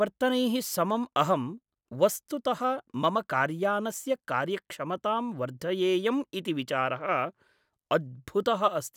परिवर्तनैः समम् अहं वस्तुतः मम कार्यानस्य कार्यक्षमतां वर्धयेयम् इति विचारः अद्भुतः अस्ति,